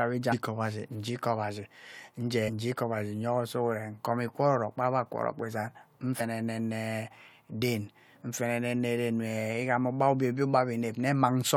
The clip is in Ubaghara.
we igyanhane ikobashi, ujie ikobashi, mjie ikobashi nnjie yogho suguren nkom ikworo orok, nkomo ikworo orok gba be akworo izan, nnfenenee den, afeneeaden we egam ugba obie obie ugba we nemne mmang